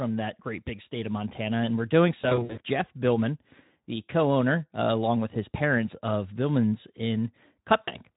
from that great big state of Montana, and we're doing so with Jeff Billman, the co owner, uh, along with his parents, of Billman's in Cutbank.